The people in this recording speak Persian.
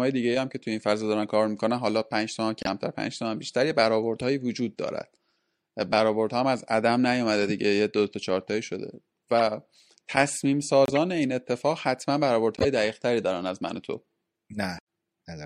های دیگه هم که تو این فضا دارن کار میکنن حالا 5 تومن کمتر 5 تومن بیشتر یه برآوردهایی وجود دارد برآوردها هم از عدم نیومده دیگه یه دو تا چهار شده و تصمیم سازان این اتفاق حتما دقیق تری دارن از من و تو نه نداره